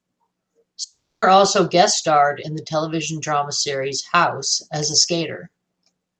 also guest-starred in the television drama series "House" as a skater.